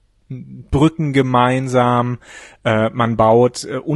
Brücken gemeinsam, äh, man baut äh,